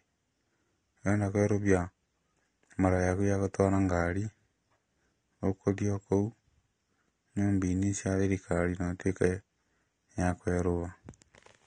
Wenda kwerũhia marũa ma ngari ũgũthiĩ o kũu nyũmba-inĩ ici cia thirikari na ĩtuĩke ya kwerũha.